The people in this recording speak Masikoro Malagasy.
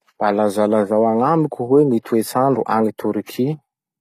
Mba lazalazao agnamiko hoe gny toetsandro agny Torky?